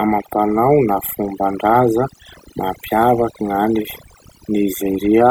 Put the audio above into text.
amam-panao na fomban-draza mampiavaky gn'any Nizeria